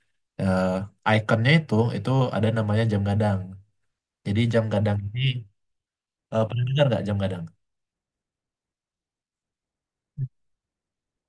eh ikonnya itu itu ada namanya jam gadang. Jadi jam gadang ini eh, pernah dengar nggak jam gadang?